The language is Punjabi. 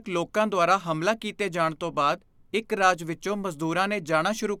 ਲੋਕਾਂ ਦੁਆਰਾ ਹਮਲਾ ਕੀਤੇ ਜਾਣ ਤੋਂ ਬਾਅਦ ਇੱਕ ਰਾਜ ਵਿੱਚੋਂ ਮਜ਼ਦੂਰਾਂ ਨੇ ਜਾਣਾ ਸ਼ੁਰੂ